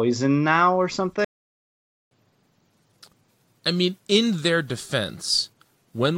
poison now or something i mean in their defense when